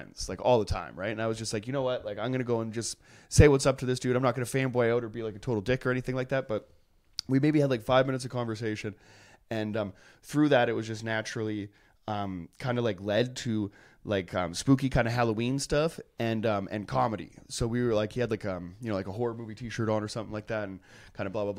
friends like all the time, right? And I was just like, you know what? Like I'm gonna go and just say what's up to this dude. I'm not gonna fanboy out or be like a total dick or anything like that. But we maybe had like five minutes of conversation, and um, through that, it was just naturally um, kind of like led to like um, spooky kind of Halloween stuff and um, and comedy. So we were like, he had like um you know like a horror movie T-shirt on or something like that, and kind of blah blah